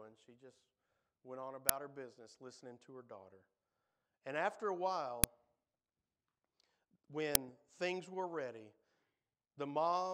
She just went on about her business, listening to her daughter. And after a while, when things were ready, the mom